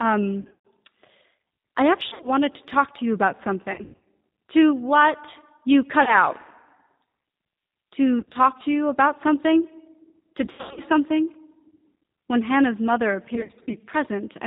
um, I actually wanted to talk to you about something. To what you cut out. To talk to you about something? To tell you something? When Hannah's mother appears to be present